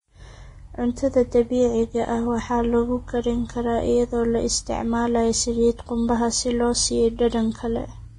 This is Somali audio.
Cuntada dabiiciga ah waxaa lagu karin karaa iyadoo la isticmaalayo saliid qumbaha si loo siiyo dhadhan kale.